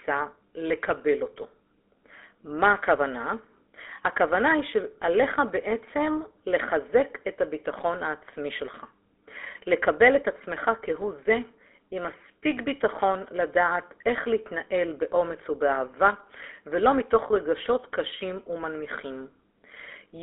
לקבל אותו. מה הכוונה? הכוונה היא שעליך בעצם לחזק את הביטחון העצמי שלך. לקבל את עצמך כהוא זה עם מספיק ביטחון לדעת איך להתנהל באומץ ובאהבה, ולא מתוך רגשות קשים ומנמיכים.